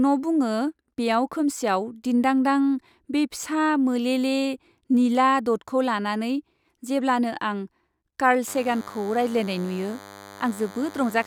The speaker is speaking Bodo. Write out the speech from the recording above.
न' बुङो बेयाव खोमसियाव दिनदांदां बे फिसा मोलेले निला दटखौ लानानै जेब्लानो आं कार्ल सेगानखौ रायज्लायनाय नुयो आं जोबोद